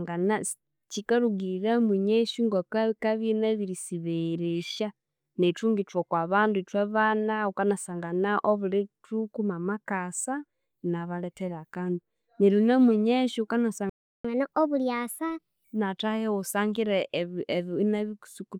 si kikalhugirira mwinyesyo ng'okwakabya inabirisibegheresya, nethu ng'ithw'e oko bandu ithwe bana wukanasangana obuli buthuku mama akasa inabalhethera akandu, neryo namwinyesyo wukanasangana obuliasa inathahiwusangira ebi- ebi inabikuthungulhira